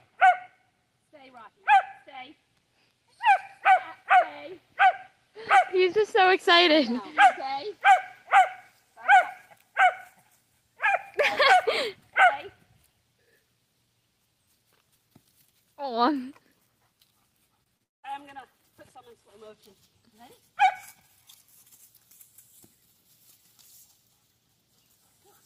Stay, Rocky. Stay. He's just so excited. stay. Oh. That's right, I'm gonna put some in slow motion. Ready?